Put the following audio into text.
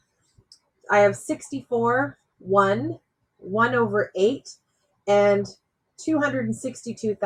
I have 64, 1, 1 over 8, and